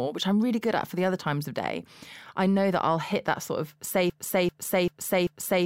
which I'm really good at for the other times of day, I know that I'll hit that sort of saver